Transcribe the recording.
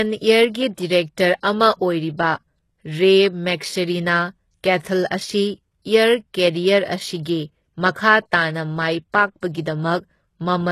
ꯔꯥꯌꯟꯑꯦꯌꯔꯒꯤ director ꯑꯃ ꯑꯣꯏꯔꯤꯕ ꯔꯦ ꯃꯦꯛꯁꯦꯔꯤꯅ ꯀꯦꯊꯜ ꯑꯁꯤ ꯑꯦꯌꯔ ꯀꯦꯔꯤꯌꯔ ꯑꯁꯤꯒꯤ ꯃꯈꯥ ꯇꯥꯅ ꯃꯥꯏ ꯄꯥꯛꯄꯒꯤꯗꯃꯛ ꯃꯃꯜ